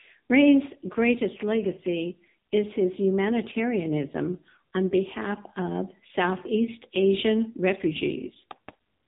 Ray's greatest legacy is his humanitarianism on behalf of Southeast Asian refugees.